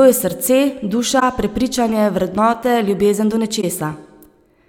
je srce, duša, prepričanje, vrednote, ljubezen do nečesa.